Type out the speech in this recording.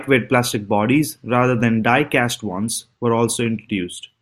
lightweight plastic bodies rather than die-cast ones, were also introduced.